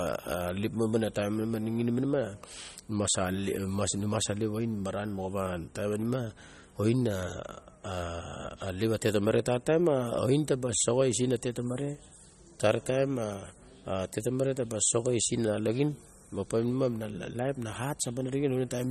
maxa taim ma nixin manima. Nu mas alelep nu mas lep ain ma maran moxawa tai ma nina a oin a a lep a tet tomare. Tara taim a ain ta ba soxo a isin a nalaxin. Mapanima a laip na hat saba na rixin ka lion a taim